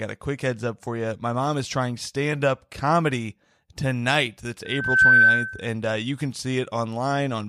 got a quick heads up for you. My mom is trying stand up comedy tonight. That's April 29th, and uh, you can see it online on